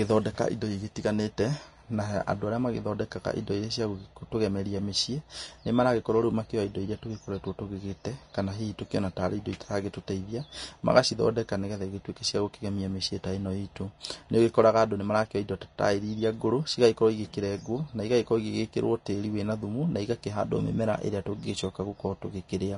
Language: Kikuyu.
magĩgĩthondeka indo igĩtiganĩte, na andũ arĩa magĩthondekaga indo irĩa ciagũtũgemeria mĩciĩ nĩmaragĩkorwa rĩũ makĩoya indo irĩa tũgikoretwe tũgĩgite kana hihi kana indo irĩa itaratũteithia, magacithondeka nĩgetha itũĩke ciakũgemia mĩciĩ ta ĩno itũ, nĩũgikoraga andũ nĩmaroya indo ta yaĩri iria ngũrũ cigagĩkorwo cikirengwo na igagĩkorwo cigĩkĩrwo tĩri wĩna thumu na ĩgakĩhandwo mĩmera ĩrĩa tũngĩgicoka gũkorwo tũgĩkĩrĩa,